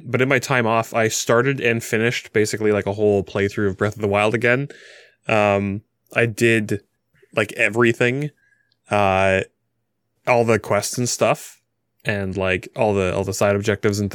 but in my time off, I started and finished basically like a whole playthrough of Breath of the Wild again. Um, I did like everything, uh, all the quests and stuff, and like all the all the side objectives and